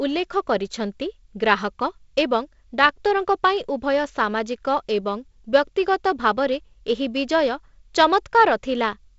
ଉଲ୍ଲେଖ କରିଛନ୍ତି, ଗ୍ରାହକ ଏବଂ ଡାକ୍ତରଙ୍କ ପାଇଁ ଉଭୟ ସାମାଜିକ ଏବଂ ବ୍ୟକ୍ତିଗତ ଭାବରେ ଏହି ବିଜୟ ଚମତ୍କାର ଥିଲା